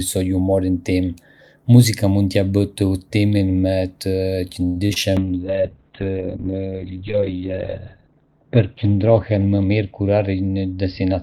humorin tim. Muzika mund ta bëjë udhëtimin më të këndshëm dhe të më lejojë të përqendrohem më mirë kur arrij në